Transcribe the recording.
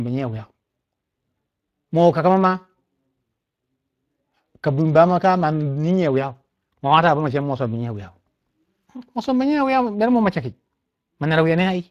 nyiya wiyau mowu kakamo ka bin mbamu ma a manni din yi nyiya wiyau, mawata bur mer kin ma sombu nyan wiyau, ma sombu nyan wiyau mere, macaki?